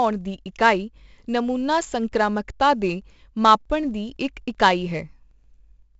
ਦੀ ਇਕਾਈ ਨਮੂਨਾ ਸੰਕ੍ਰਾਮਕਤਾ ਦੇ ਮਾਪਣ ਦੀ ਇੱਕ ਇਕਾਈ ਹੈ।